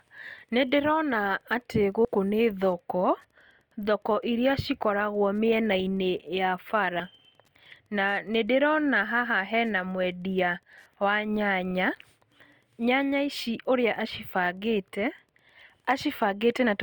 nĩndĩronaatĩ gũkũ nĩ thoko, thoko iria cikoragwo mĩena-inĩ ya bara, na nĩndĩrona haha hena mwendia wa nyanya, nyanya ici ũrĩa acibangĩte, acibangĩte na